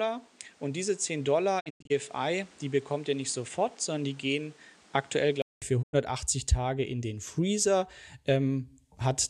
Dollar und diese 10 Dollar in DFI, die bekommt ihr nicht sofort, sondern die gehen aktuell, glaube ich, für 180 Tage in den Freezer. Ähm, hat